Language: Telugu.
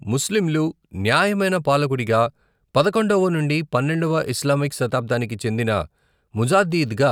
ముస్లింలు న్యాయమైన పాలకుడిగా, పదకొండవ నుండి పన్నెండవ ఇస్లామిక్ శతాబ్దానికి చెందిన ముజాద్దీద్గా